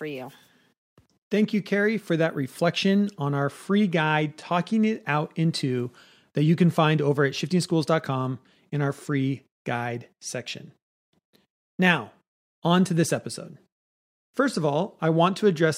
you. Thank you, Carrie, for that reflection on our free guide, Talking It Out Into, that you can find over at shiftingschools.com in our free guide section. Now, on to this episode. First of all, I want to address